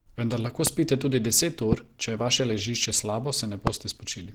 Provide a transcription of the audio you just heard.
Vendar lahko spite tudi deset ur, če je vaše ležišče slabo, se ne boste spočili.